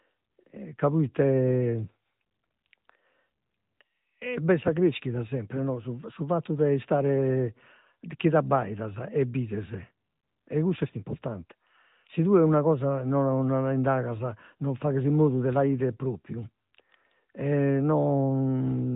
ca proite b'est sa creschida sempre no su su fattu de istare, chi t'abbaidas e bides, e cussu est importante, si tue una cosa non non la indagas, non faghes in modu de la 'idere propriu, e non